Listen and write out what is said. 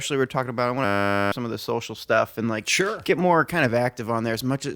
We are talking about. I want some of the social stuff and like sure get more kind of active on there. As much